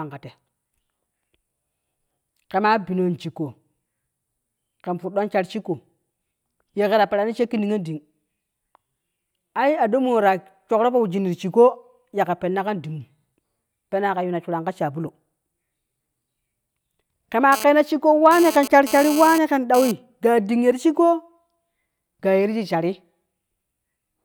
ka te. keman bibnon shigko, ken ⼲udɗon shar shigko, ye keta peranii shekki niyonding ai adoo mo ta shukro ko owijin ti shikko ya ke penna kan dingum, penaa ke yuna shuran ka shabulo. kema keena shigko waani ken shar shari waani ken dawi da dingi yeti shinko ga yeti shig shari,